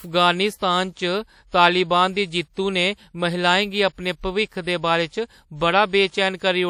अफगानिस्तान च तालिबान दी जित्तुु ने महिलाएं गी अपने भविक्ख दे बारे च बड़ा बेचैन करी